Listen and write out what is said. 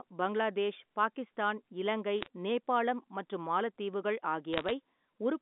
பங்களாதேஷ், பாகிஸ்தான், இலங்கை, நேபாளம் மற்றும் மாலத்தீவுகள் ஆகியவை உறுப்பு